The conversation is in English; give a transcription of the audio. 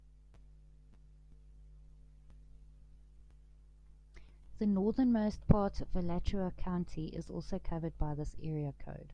The northernmost part of Alachua County is also covered by this area code.